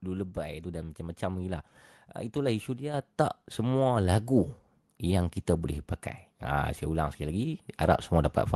lebay tu dan macam-macam gila. Uh, itulah isu dia tak semua lagu yang kita boleh pakai. Ha, saya ulang sekali lagi. Harap semua dapat